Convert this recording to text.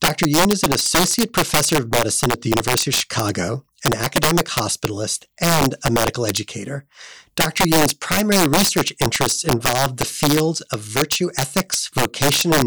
Dr. Yoon is an associate professor of medicine at the University of Chicago an academic hospitalist, and a medical educator. Dr. Yoon's primary research interests involved the fields of virtue ethics, vocation in